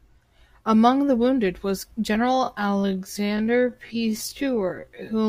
Among the wounded was general Alexander P. Stewart, who